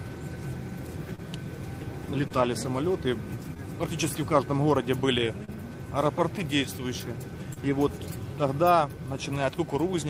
летали самолеты. Практически в каждом городе были аэропорты действующие. И вот тогда, начиная от кукурузников